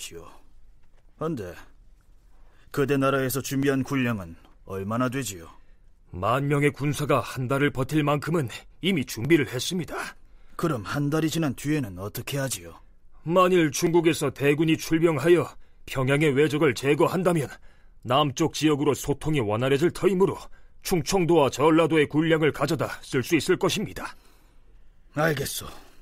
것이오. 그런데 그대 나라에서 준비한 군량은 얼마나 되지요? 만 명의 군사가 한 달을 버틸 만큼은 이미 준비를 했습니다. 그럼 한 달이 지난 뒤에는 어떻게 하지요? 만일 중국에서 대군이 출병하여 평양의 왜적을 제거한다면 남쪽 지역으로 소통이 원활해질 터이므로 충청도와 전라도의 군량을 가져다 쓸 수 있을 것입니다. 알겠소.